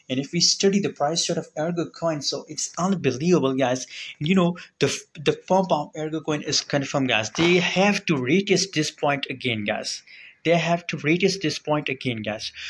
And if we study the price chart of Aergo coin, so it's unbelievable, guys. You know, the the pump of Aergo coin is confirmed, guys. They have to retest this point again, guys they have to reach this point again guys